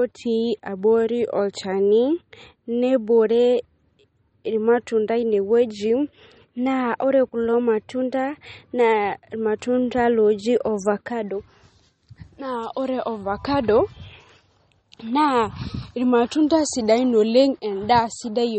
lotii abori olchani nebore irmatunda ine wueji naa ore kulo matunda naa irmatunda loji ovacado , naa ore ovacado naa irmatunda sidain oleng , endaa sidai